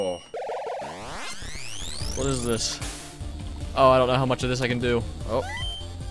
Oh. What is this? Oh, I don't know how much of this I can do. Oh.